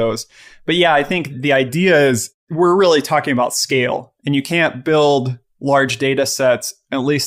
those. But yeah, I think the idea is we're really talking about scale, and you can't build large data sets, at least